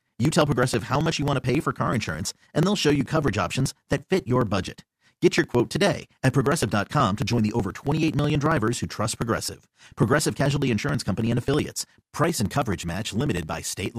You tell Progressive how much you want to pay for car insurance, and they'll show you coverage options that fit your budget. Get your quote today at progressive.com to join the over 28 million drivers who trust Progressive. Progressive Casualty Insurance Company and Affiliates. Price and coverage match limited by state